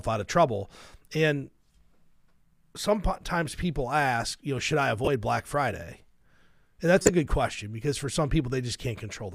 out of trouble. And sometimes people ask, you know, should I avoid Black Friday? And that's a good question because for some people, they just can't control